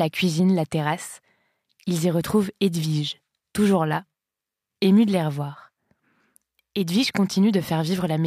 la cuisine, la terrasse. Ils y retrouvent Edwige, toujours là, émue de les revoir. Edwige continue de faire vivre la